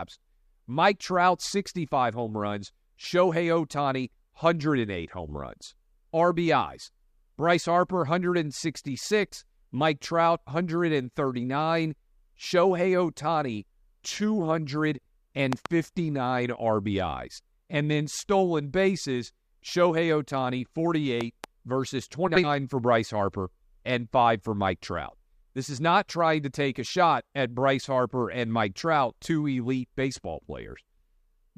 Mike Trout, 65 home runs. Shohei Ohtani, 108 home runs. RBIs Bryce Harper, 166. Mike Trout, 139. Shohei Ohtani, 259 RBIs. And then stolen bases, Shohei Ohtani, 48 versus 29 for Bryce Harper and five for Mike Trout. This is not trying to take a shot at Bryce Harper and Mike Trout, two elite baseball players.